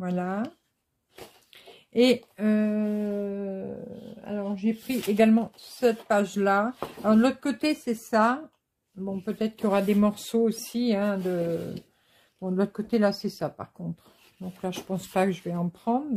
Voilà. Et euh, alors j'ai pris également cette page-là. Alors de l'autre côté, c'est ça. Bon, peut-être qu'il y aura des morceaux aussi. Hein, de... Bon, de l'autre côté, là, c'est ça par contre. Donc là, je pense pas que je vais en prendre.